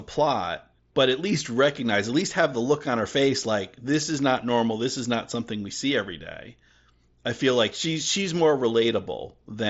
plot but at least recognize, at least have the look on her face like this is not normal. This is not something we see every day. I feel like she's she's more relatable